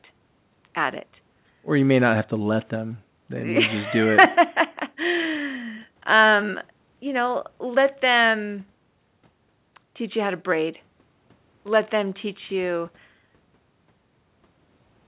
at it. Or you may not have to let them, then you just do it. um, you know, let them teach you how to braid. Let them teach you